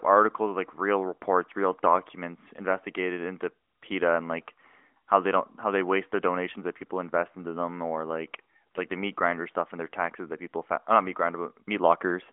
articles, like real reports, real documents investigated into PETA and like how they don't how they waste the donations that people invest into them or like like the meat grinder stuff and their taxes that people found not meat grinder but meat lockers